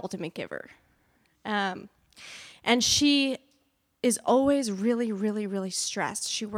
ultimate giver. Um, and she is always really, really, really stressed. She